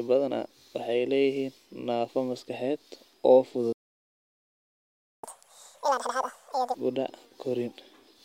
badanaa waxay leeyihiin naafo maskaxeed oo fudud ilaa dhexdhexaad ah iyo dib u dhac korriin.